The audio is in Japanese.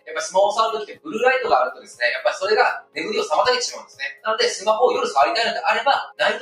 やっぱりスマホを触るときってブルーライトがあるとですね、やっぱりそれが眠りを妨げてしまうんですね。なので、スマホを夜触りたいのであれば、ナイ